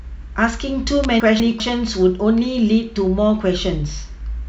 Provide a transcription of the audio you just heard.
asking too many questions would only lead to more questions